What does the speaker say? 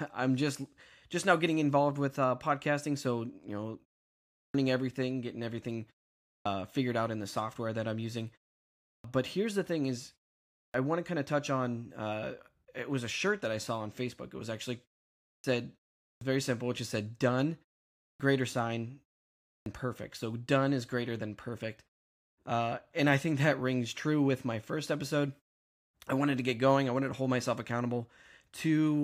I'm just just now getting involved with uh, podcasting, so you know, learning everything, getting everything uh, figured out in the software that I'm using. but here's the thing: is I want to kind of touch on. Uh, it was a shirt that I saw on Facebook. It was actually said it very simple. It just said "done" greater sign perfect. So done is greater than perfect. Uh, and I think that rings true with my first episode. I wanted to get going. I wanted to hold myself accountable to